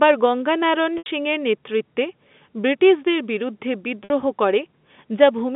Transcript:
আবার গঙ্গানারায়ণ সিংয়ের নেতৃত্বে ব্রিটিশদের বিরুদ্ধে বিদ্রোহ করে, যা ভূমিজ